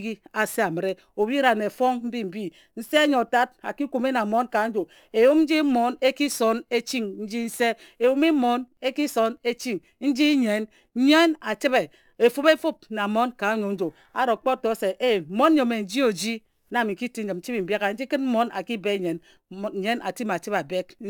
jighi ase amǝre obhira-ne fog mbimbii. Nse nnyo tat a kumi na mmon ka nju eyum nji mmon e ki son e ching nji nse. Eyum nji mmon e ki son e ching nji nnyen. Nnyen a chǝbhe efub efub na mmon ka onyee nju. A ro kpo tose ee mmon nyo mme nji o ji na mme n ki chǝbhe m bek a? Nji kǝn mmon a ki be nnyen, nnyen a chǝbhe a bek